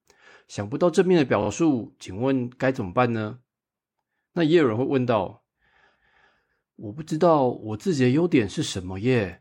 想不到正面的表述，请问该怎么办呢？”那也有人会问到：“我不知道我自己的优点是什么耶